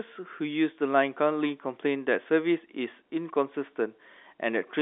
who use the line currently complain that service is inconsistent and that